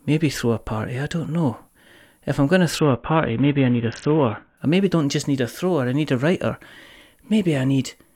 Maybe throw a party. I don't know. If I'm going to throw a party, maybe I need a thrower. I maybe don't just need a thrower, I need a writer. Maybe I need